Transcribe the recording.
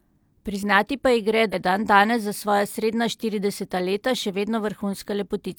Priznati pa ji gre, je dandanes, za svoja srednja štirideseta leta, še vedno vrhunska lepotica.